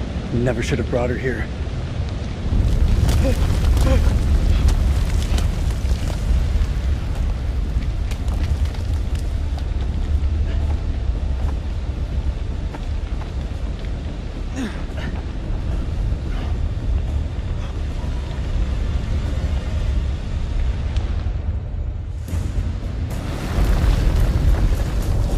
her. Never should have brought her here.